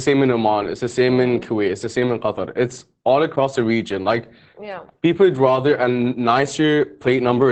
same in Oman, it's the same in Kuwait, it's the same in Qatar. It's all across the region. Like yeah. people would rather a nicer plate number or